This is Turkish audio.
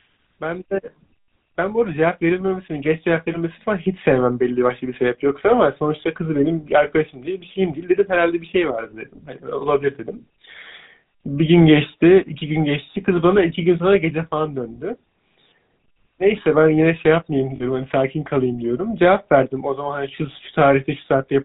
Ben de ben bu arada cevap verilmemesini, geç cevap verilmesini falan hiç sevmem belli başlı bir sebep yoksa ama sonuçta kızı benim bir arkadaşım değil, bir şeyim değil dedim. Herhalde bir şey vardı dedim. Hani olabilir dedim. Bir gün geçti, iki gün geçti. Kız bana iki gün sonra gece falan döndü. Neyse ben yine şey yapmayayım diyorum hani sakin kalayım diyorum. Cevap verdim o zaman hani şu, şu tarihte şu saatte